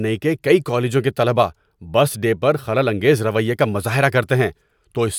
کے کئی کالجوں کے طلبہ بس ڈے پر خلل انگیز رویے کا مظاہرہ کرتے ہیں تو اس